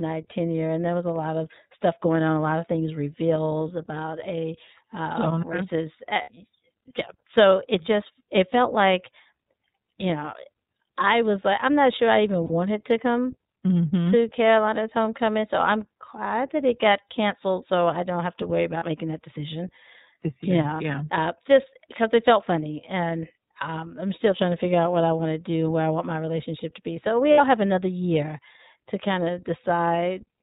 denied tenure, and there was a lot of stuff going on, a lot of things revealed about a uh, racist. Uh, yeah. So it just it felt like, you know, I was like, I'm not sure I even wanted to come mm-hmm. to Carolina's homecoming. So I'm glad that it got canceled, so I don't have to worry about making that decision this year. You know, yeah, uh, just because it felt funny, and um, I'm still trying to figure out what I want to do, where I want my relationship to be. So we all have another year to kind of decide